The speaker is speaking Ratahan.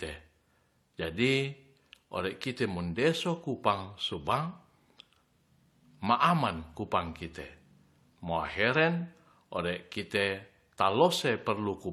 jadi ore kite mundeso kupang su bank ma aman kupang kite muaheren ore kite talose perlu